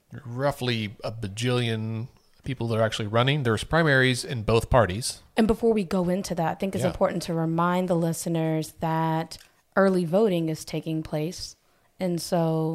roughly a bajillion people that are actually running. There's primaries in both parties. And before we go into that, I think it's yeah. important to remind the listeners that early voting is taking place. And so